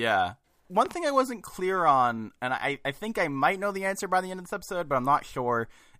Yeah, one thing I wasn't clear on, and I, I think I might know the answer by the end of this episode, but I'm not sure,